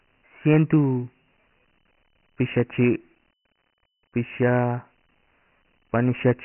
sientu, bbi xia chi', bbij xia, ba'ninj xia